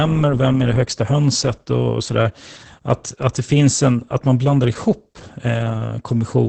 bestämmer, vem är det högsta hönset och, och så där. Att, att, det finns en, att man blandar ihop eh, kommissionen